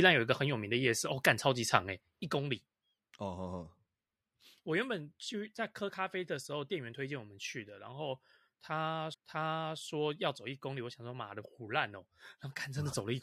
兰有一个很有名的夜市，哦，干超级长哎，一公里。哦哦。我原本去在喝咖啡的时候，店员推荐我们去的，然后他说要走一公里，我想说妈的虎烂哦，然后看真的走了一公里。